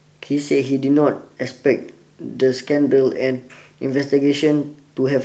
he said he did not expect the scandal and investigations to have